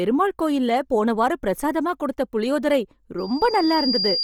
பெருமாள் கோயில்ல போன வாரம் பிரசாதமா கொடுத்த புளியோதரை ரொம்ப நல்லா இருந்தது.